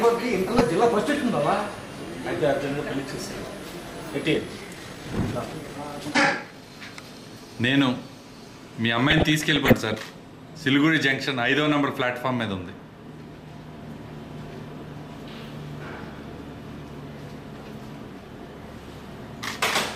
జిల్లా ఫస్ట్ అయితే పెళ్లి నేను మీ అమ్మాయిని తీసుకెళ్ళిపోండి సార్ సిలిగురి జంక్షన్ ఐదో నెంబర్ ప్లాట్ఫామ్ మీద ఉంది